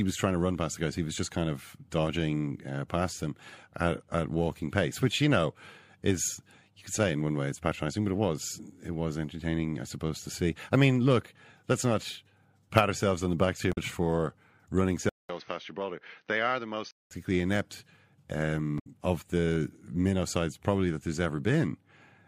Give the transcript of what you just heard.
was trying to run past the guys; he was just kind of dodging uh, past them at, at walking pace, which you know is you could say in one way it's patronizing, but it was it was entertaining, I suppose, to see. I mean, look, let's not pat ourselves on the back too much for running seven goals past Gibraltar. They are the most tactically inept um, of the minnow sides probably that there's ever been.